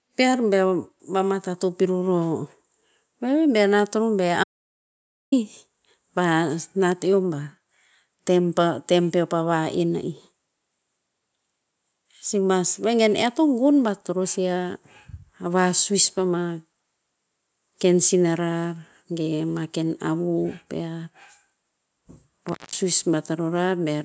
pear bea vamatatop iror o, ve ve bear nat ror bea nih. Ba nat eom bah, tem pa, tem peo pa va'en na'ih. Si mas, vegen ea to gon bat ror si a, a vasuis pama, ken sina rar, ge ama ken avu pear. Vasuis bat a rorar baer